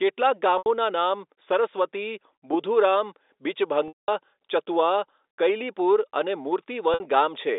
કેટલાક ગામોનાં નામ સરસ્વતી, બુધુરામ, બિચભંગા, ચતુઆ, કૈલીપુર અને મૂર્તિ વન ગામ છે.